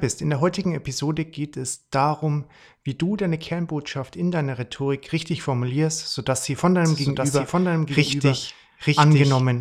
bist. In der heutigen Episode geht es darum, wie du deine Kernbotschaft in deiner Rhetorik richtig formulierst, sodass sie von deinem Gegenüber richtig angenommen